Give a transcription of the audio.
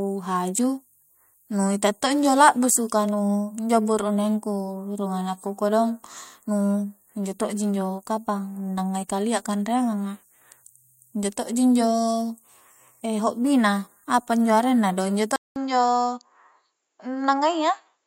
haju nu itak to injo lakbusu ka nu injo burukneng ku rung anakku kodong nu injo to'ji injo kapang na ngai kalia kanreangang a injo to ji injo ho'bi na apanjo arenna do injo to'ji injo n ngai a